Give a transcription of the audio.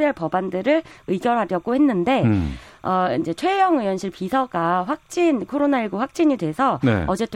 법안들을 의결하려고 했는데 음. 어, 이제 최영 의원실 비서가 확진, 코로나19 확진이 돼서 네. 어제 또